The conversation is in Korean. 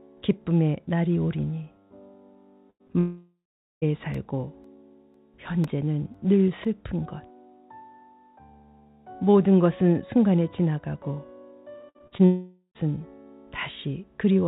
기쁨의 날이 오리니 살고 현재는 늘 슬픈 것. 모든 것은 순간에 지나가고 지나간 것은 다시